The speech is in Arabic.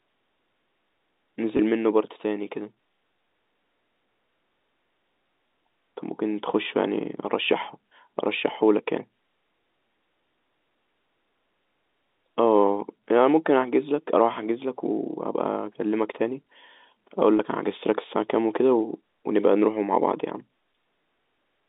نزل منه بارت تاني كده طب ممكن تخش يعني ارشحه ارشحه لك يعني اه يعني ممكن احجز لك اروح احجز لك وابقى اكلمك تاني اقول لك انا حجزت لك الساعه كام وكده و... ونبقى نروحوا مع بعض يا عم